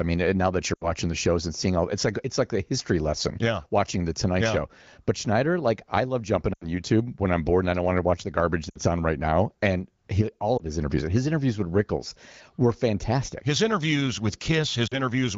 I mean, now that you're watching the shows and seeing all, it's like it's like a history lesson. Yeah. Watching the Tonight Show, but Snyder, like I love jumping YouTube when I'm bored and I don't want to watch the garbage that's on right now. And he, all his interviews. His interviews with Rickles were fantastic. His interviews with Kiss, his interviews